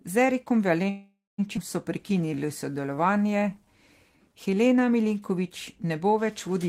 z Erikom Valenčičem so prekinili sodelovanje, Helena Milinković ne bo več